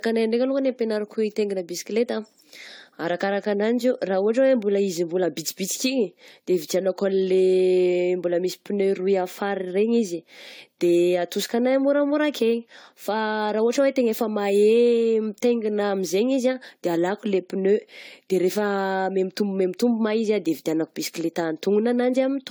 anay ndraika longany no ampianariko hitaingina bisikileta ah, arakaraka ananjy io, raha ohatra hoe mbola izy mbola bitsibitsika igny de hividiagnako anle mbola misy pneu roy afara regny izy, de atosikagna moramora akeny, fa raha ohatra hoe efa tegna mahay mitaingina amin'izegny izy ah, de alako le pneu, de rehefa me mitombo me mitombo ma izy ah de hividianako bisikileta antonona azy amin'ny